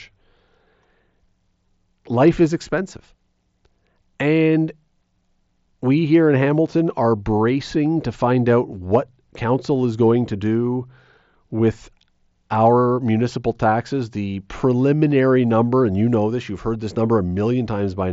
Life is expensive. And we here in Hamilton are bracing to find out what council is going to do with our municipal taxes. The preliminary number, and you know this, you've heard this number a million times by